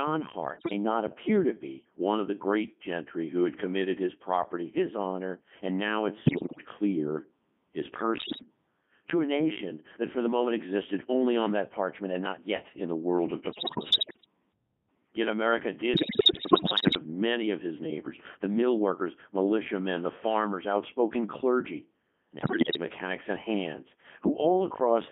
John Hart may not appear to be one of the great gentry who had committed his property, his honor, and now it seemed clear his person, to a nation that for the moment existed only on that parchment and not yet in the world of diplomacy. Yet America did exist in the minds of many of his neighbors, the mill workers, militiamen, the farmers, outspoken clergy and everyday mechanics and hands, who all across